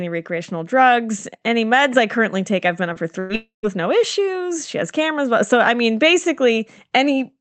any recreational drugs, any meds I currently take. I've been on for three with no issues. She has cameras, but so I mean, basically, any